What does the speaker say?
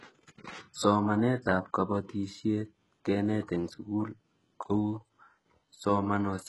Somanetab kobotisiet kenet eng Sukul kou somanosiek